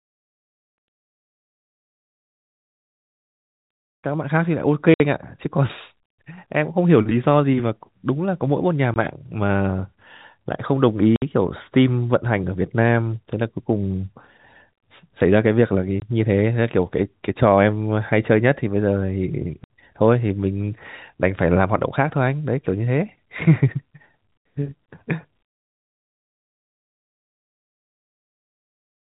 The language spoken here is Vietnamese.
Các bạn khác thì lại ok anh ạ, chứ còn em cũng không hiểu lý do gì và đúng là có mỗi một nhà mạng mà lại không đồng ý kiểu Steam vận hành ở Việt Nam thế là cuối cùng xảy ra cái việc là cái, như thế thế là kiểu cái cái trò em hay chơi nhất thì bây giờ thì thôi thì mình đành phải làm hoạt động khác thôi anh đấy kiểu như thế